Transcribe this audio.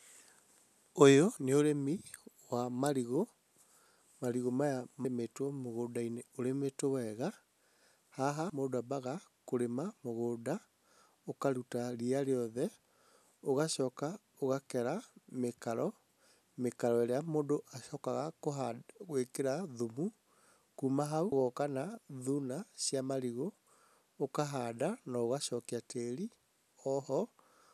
Ũyũ nĩ ũrĩmi wa marigũ. Marigũ maya marĩmĩtwo mũgũnda-inĩ ũrĩmĩtwo wega. Haha mũndũ ambaga kũrĩma mũgũnda, ũkaruta ria rĩothe, ũgacoka ũgakera mĩkaro, mĩkaro ĩrĩa mũndũ acokaga gwĩkĩra thumu. Kuuma hau ũgoka na thuna cia marigũ ũkahanda na ũgacokia tĩĩri o ho.